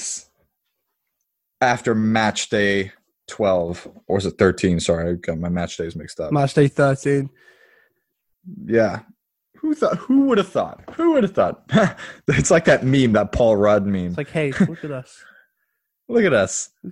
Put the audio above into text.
after match day 12 or is it 13 sorry i got my match days mixed up match day 13 yeah who thought who would have thought who would have thought it's like that meme that paul rudd meme it's like hey look at us look at us